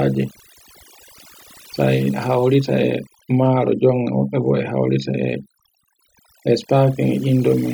sai haurita e maro jonga. woɓɓe bo e haurita e esfafen indomie